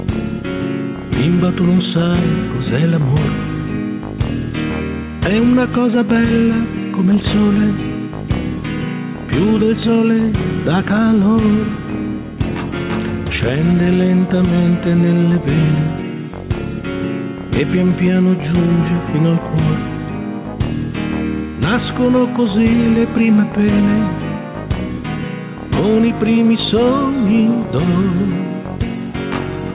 Bimba, tu non sai cos'è l'amore. È una cosa bella come il sole, più del sole da calore. Scende lentamente nelle vene e pian piano giunge fino al cuore. Nascono così le prime pene con i primi sogni d'oro,